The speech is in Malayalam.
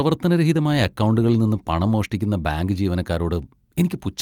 പ്രവർത്തനരഹിതമായ അക്കൗണ്ടുകളിൽ നിന്ന് പണം മോഷ്ടിക്കുന്ന ബാങ്ക് ജീവനക്കാരോട് എനിക്ക് പുച്ഛമാണ്.